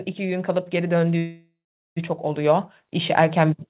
iki gün kalıp geri döndüğü çok oluyor. İşi erken